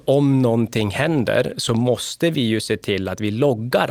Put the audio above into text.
om någonting händer så måste vi ju se till att vi loggar